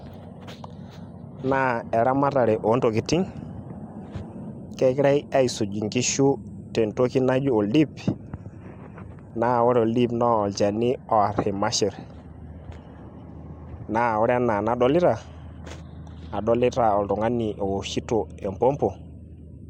naa eramatare oo ntokitin, kegirae aisuj inkishu tentoki naji oldip. naa ore oldip naa olchani loor irmasher. naa ore entoki nadolita adolita oltungani ooshito empopmpo.